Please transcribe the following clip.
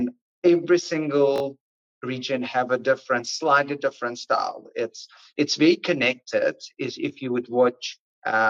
every single region have a different, slightly different style. It's it's very connected. Is if you would watch